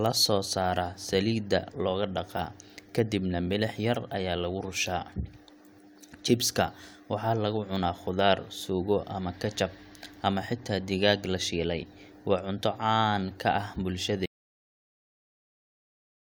la soo saaraa, saliidda looga dhaqaa, kadibna milix yar ayaa lagu rushaa. Chips-ka waxaa lagu cunaa khudaar, suugo ama ketchab, ama xitaa digaag la shiilay. Waa cunto caan ka ah bulshadeena,